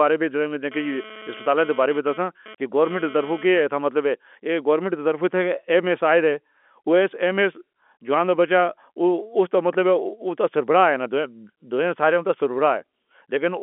جیسے ہسپتال کے بارے میں بتا کہ گورنمنٹ طرف سے ایک مطلب ہے گورنمنٹ سائیڈ سے۔ جان بچا۔ مطلب سرور آہے سارے سرور آہے لیکن